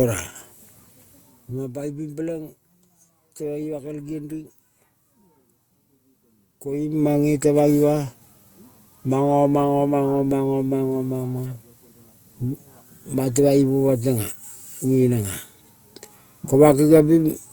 ora-a. Mang pange ping peleng temang ima kel giembi koiung mange temang ima manga, manga, manga, manga, manga, manga mang temang ipo mang tenga nge nenga. Ko mang kengiong ping